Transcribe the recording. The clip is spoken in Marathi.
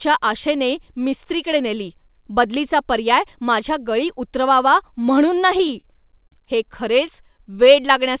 आशेने मिस्त्रीकडे नेली, बदलीचा पर्याय माझ्या गळी उतरवावा म्हणून नाही! हे खरेच वेड लागण्यासारखे